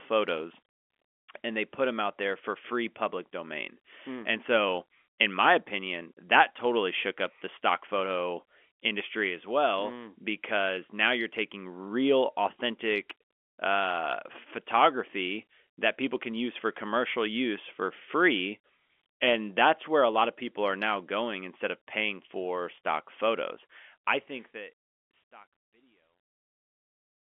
photos and they put them out there for free public domain. Mm. And so, in my opinion, that totally shook up the stock photo industry as well mm. because now you're taking real authentic uh, photography that people can use for commercial use for free. And that's where a lot of people are now going instead of paying for stock photos. I think that stock video